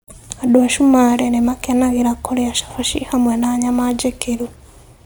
Andũ a Somalia nĩ makenagĩra kũrĩa chapati hamwe na nyama njĩkĩru.